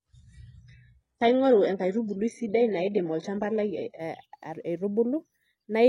Kiang'oru enkaitubului sidai naidim olchamba lai aitubulu